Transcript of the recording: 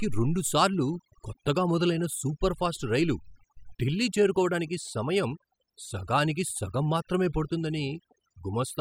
రెండుసార్లు కొత్తగా మొదలైన సూపర్ ఫాస్ట్ రైలు ఢిల్లీ చేరుకోవడానికి సమయం సగానికి సగం మాత్రమే పడుతుందని గుమస్తా